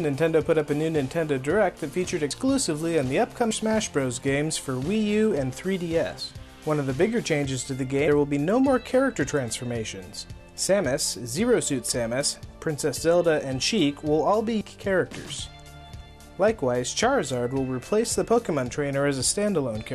Nintendo put up a new Nintendo Direct that featured exclusively on the upcoming Smash Bros. games for Wii U and 3DS. One of the bigger changes to the game there will be no more character transformations. Samus, Zero Suit Samus, Princess Zelda, and Sheik will all be characters. Likewise, Charizard will replace the Pokemon Trainer as a standalone